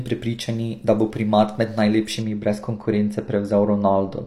prepričani, da bo primat med najlepšimi brez konkurence prevzel Ronaldo.